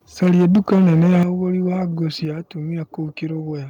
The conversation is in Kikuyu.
Caria nduka nene ya ũgũri wa nguo cia atumia kũu Kĩrũgũya.